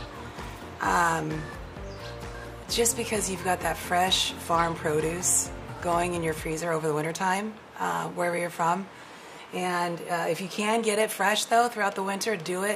um, just because you've got that fresh farm produce going in your freezer over the wintertime, uh, wherever you're from. And uh, if you can get it fresh though throughout the winter, do it.